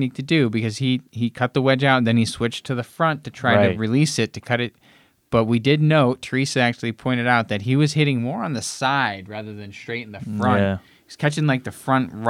to do because he he cut the wedge out, and then he switched to the front to try right. to release it to cut it. But we did note Teresa actually pointed out that he was hitting more on the side rather than straight in the front. Yeah. He's catching like the front